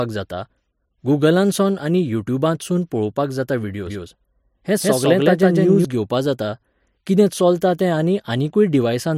जाता, गूगलांतसोन आनी यूयुट्युबांतसून पोवपाक जाता व्हिडीयोज. हें सोगलें तांचे न्यूज घेवपा जाता, किदें चोलतां तें आनी आनिकूय डिव्हायसांतसून